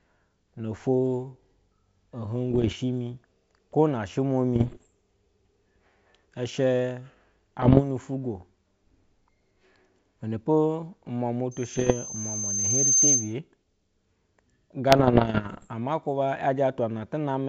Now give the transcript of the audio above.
no to oshigu eshimi, ko nasi shimuna ishe amure ango wen epo umuna tu she umua hen tebiye, gana amakuba yaje atuaan ati nama